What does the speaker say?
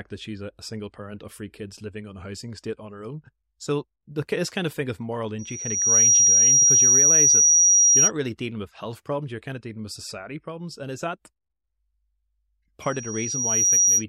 that she's a, single parent of three kids living on a housing estate on her own. So the, this kind of thing of moral injury kind of grinds you down because you realize that you're not really dealing with health problems, you're kind of dealing with society problems. And is that part of the reason why you think maybe